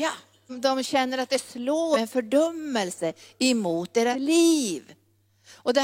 de, de känner att det slår med en fördömelse emot deras liv. Och det